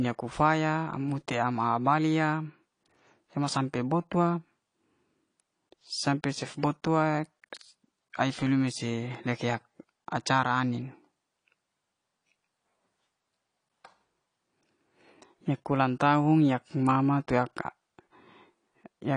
ya'kufaya am huti e am- am bali'a nya sampe but'tuak. sampe cef bet'tuak ai file'wese la'keyak acara'ne, ne kolan tahun yak mama tak yak